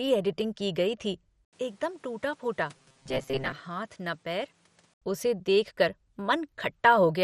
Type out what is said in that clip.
Editing की गई थी, एकदम टूटा फूटा जैसे और न हाथ न पैर। उसे देख कर मन खट्टा हो